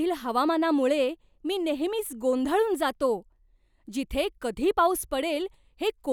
हवामानामुळे मी नेहमीच गोंधळून जातो, जिथे कधी पाऊस पडेल हे